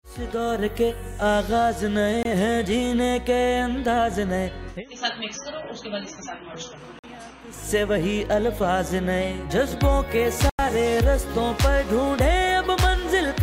दौर के आगाज नए हैं जीने के अंदाज नए करो उसके बाद से वही अल्फाज नए जज्बों के सारे रस्तों पर ढूंढे अब मंजिल